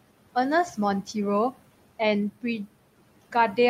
Ernest Monteiro and Brigadier